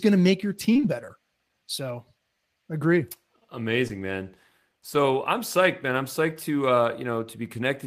going to make your team better. So, agree. Amazing, man. So I'm psyched, man. I'm psyched to uh, you know to be connected